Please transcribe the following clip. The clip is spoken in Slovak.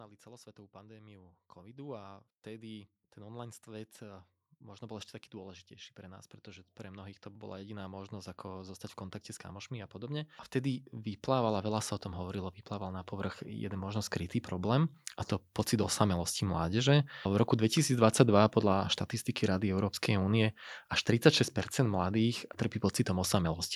celosvetovú pandémiu covidu a vtedy ten online svet možno bol ešte taký dôležitejší pre nás, pretože pre mnohých to bola jediná možnosť, ako zostať v kontakte s kamošmi a podobne. A vtedy vyplávala, veľa sa o tom hovorilo, vyplával na povrch jeden možno skrytý problém, a to pocit osamelosti mládeže. V roku 2022 podľa štatistiky Rady Európskej únie až 36% mladých trpí pocitom osamelosti,